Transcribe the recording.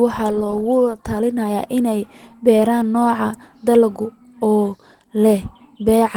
waxaa lagula talinayaa inay beeraan noocyo dalagga oo leh baahi